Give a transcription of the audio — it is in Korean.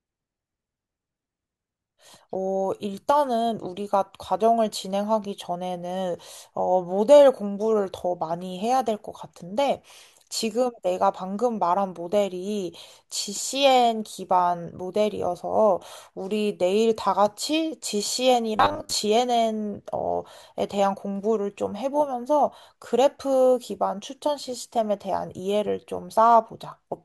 어, 일단은 우리가 과정을 진행하기 전에는, 어, 모델 공부를 더 많이 해야 될 것 같은데, 지금 내가 방금 말한 모델이 GCN 기반 모델이어서, 우리 내일 다 같이 GCN이랑 GNN, 어, 에 대한 공부를 좀 해보면서, 그래프 기반 추천 시스템에 대한 이해를 좀 쌓아보자.